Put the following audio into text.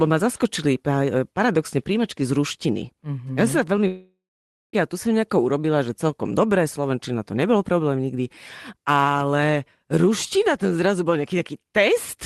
ma zaskočili paradoxne príjmačky z ruštiny. Uh-huh. Ja som sa veľmi a tu som nejako urobila, že celkom dobre, Slovenčina to nebol problém nikdy, ale ruština, ten zrazu bol nejaký taký test,